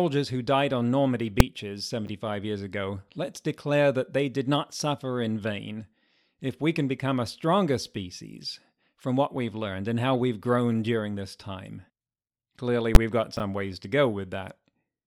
soldiers who died on Normandy beaches 75 years ago, let's declare that they did not suffer in vain. If we can become a stronger species from what we've learned and how we've grown during this time. Clearly, we've got some ways to go with that.